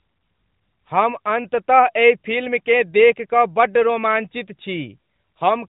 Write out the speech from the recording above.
हम अन्ततः एहि फिल्मकेँ देखि कऽ बड्ड रोमाञ्चित छी! हम